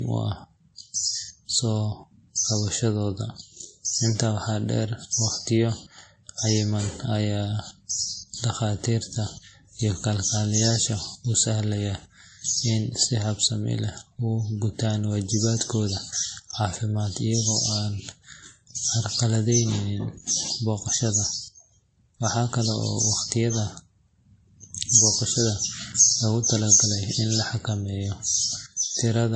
u ah soo kabashadooda. Intaa waxaa dheer, waqtiyo cayiman ayaa dhakhaatiirta iyo kalkaaliyayaasha u sahlaya inay si habsami leh u gutaan waajibaadkooda caafimaad iyagoo aan carqaladeynin booqdayaasha. Waxa kale oo waqtiyada booqashada loogu talagalay in la xakameeyo tirada